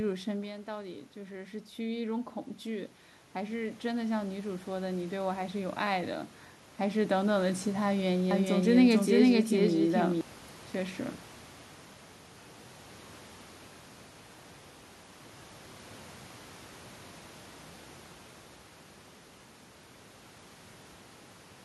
主身边到底就是是趋于一种恐惧，还是真的像女主说的，你对我还是有爱的，还是等等的其他原因。总之，那个结局挺迷的，确实。